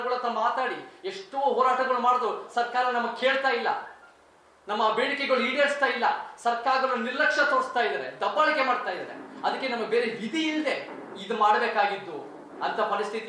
ಹತ್ರ ಮಾತಾಡಿ ಎಷ್ಟೋ ಹೋರಾಟಗಳು ಮಾಡಿದ್ರು ಸರ್ಕಾರ ನಮಗೆ ಕೇಳ್ತಾ ಇಲ್ಲ ನಮ್ಮ ಬೇಡಿಕೆಗಳು ಈಡೇರಿಸ್ತಾ ಇಲ್ಲ ಸರ್ಕಾರಗಳು ನಿರ್ಲಕ್ಷ್ಯ ತೋರಿಸ್ತಾ ಇದ್ದಾರೆ ದಬ್ಬಾಳಿಕೆ ಮಾಡ್ತಾ ಇದ್ದಾರೆ ಅದಕ್ಕೆ ನಮಗೆ ಬೇರೆ ವಿಧಿ ಇಲ್ಲದೆ ಇದು ಮಾಡಬೇಕಾಗಿತ್ತು ಅಂತ ಪರಿಸ್ಥಿತಿಯನ್ನ